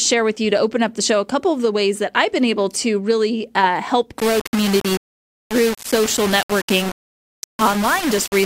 share with you to open up the show a couple of the ways that I've been able to really uh, help grow community through social networking online just